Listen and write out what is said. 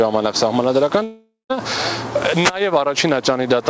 ժամանակ սահմանադրական նաև առաջին աճանի